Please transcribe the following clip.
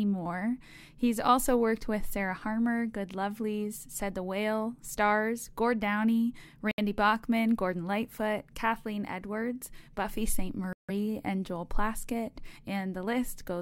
more. He's also worked with Sarah Harmer, Good Lovelies, Said the Whale, Stars, Gord Downie, Randy Bachman, Gordon Lightfoot, Kathleen Edwards, Buffy Sainte-Marie, and Joel Plaskett. And the list goes